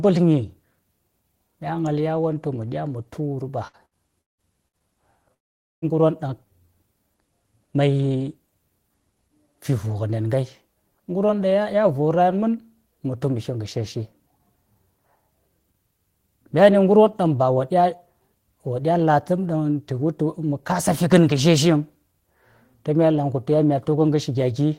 tu labị, mya ngal yawon tu ma ɗya ma tu wurɓa, ngarwon ɗaŋ mayi fi vunghanen nghai. Ngarwon ɗaŋ ya vum ra man tu ma so̱p ngarsheshi. Yan na ngarwon ɗaŋ wo ɗya-wo ɗya la tsamam tu wul tu ma kasa fi ghan ngarsheshi vaŋ, to mya yel ɗaŋ kutuŋ yan mya tu nghan ngarshi gya gi,